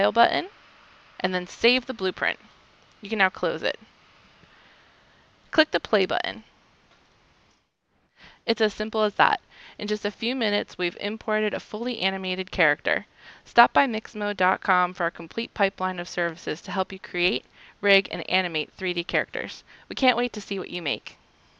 button and then save the blueprint. You can now close it. Click the play button. It's as simple as that. In just a few minutes, we've imported a fully animated character. Stop by Mixamo.com for a complete pipeline of services to help you create, rig, and animate 3D characters. We can't wait to see what you make.